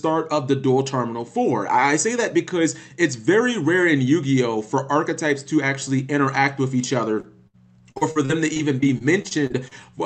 start of the duel terminal 4 i say that because it's very rare in yu-gi-oh for archetypes to actually interact with each other or for them to even be mentioned